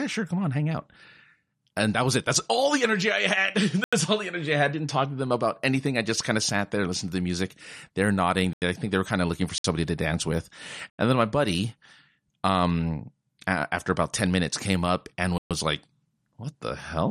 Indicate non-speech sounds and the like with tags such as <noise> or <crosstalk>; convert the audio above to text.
"Yeah, sure, come on, hang out." And that was it. That's all the energy I had. <laughs> That's all the energy I had. Didn't talk to them about anything. I just kind of sat there, listened to the music. They're nodding. I think they were kind of looking for somebody to dance with. And then my buddy, um, after about ten minutes, came up and was like, "What the hell?